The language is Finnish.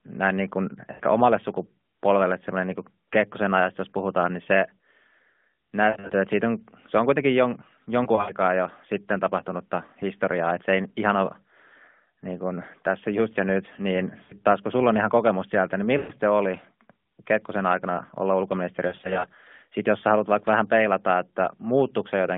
näin niin kuin ehkä omalle sukupolvelle semmoinen niin kuin Kekkosen ajasta, jos puhutaan, niin se näyttäytyy, että siitä on, se on kuitenkin jon, jonkun aikaa jo sitten tapahtunutta historiaa, että se ei ihan ole niin kuin tässä just ja nyt, niin sitten taas kun sulla on ihan kokemus sieltä, niin millaista se oli Kekkosen aikana olla ulkoministeriössä ja sitten jos sä haluat vaikka vähän peilata, että muuttuuko se jotenkin